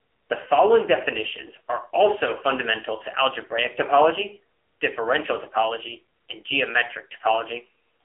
The following definitions are also fundamental to algebraic topology, differential topology and geometric topology.